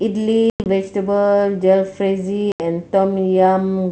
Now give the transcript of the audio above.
Idili Vegetable Jalfrezi and Tom Yam